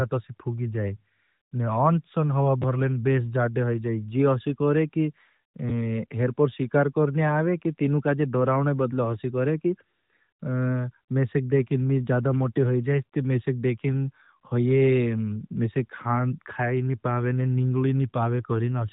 गात आशी फुगी जाए। ने अंचन हवा भरलेन, बेस जाड़े होई जाए, जी आशी करे की, हेर पर स्विकार करने आवे, की तीनु काजे डोरावने बदले आशी करे की। मेशेक देखिन मी जादा मोट की होई जाए, इसते मेशेक देखिन होई, मेशेक खाय नी पावेने, निंगली नी पावे करीन आशी